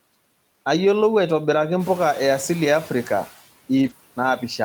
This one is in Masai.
Ayiolou aitobiraki mpuka e asili e Afrika, iip naapishana.